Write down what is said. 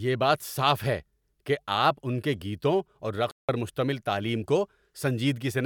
یہ بات صاف ہے کہ آپ ان کے گیتوں اور رقص پر مشتمل تعلیم کو سنجیدگی سے